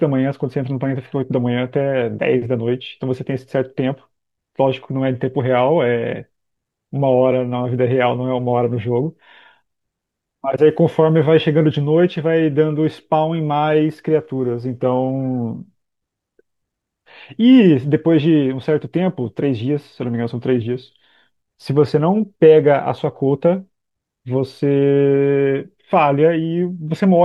da manhã, quando você entra no planeta, fica 8 da manhã até 10 da noite. Então você tem esse certo tempo. Lógico, não é em tempo real, é uma hora na vida real, não é uma hora no jogo. Mas aí, conforme vai chegando de noite, vai dando spawn em mais criaturas. Então. E depois de um certo tempo, três dias, se eu não me engano, são três dias. Se você não pega a sua cota, você falha e você morre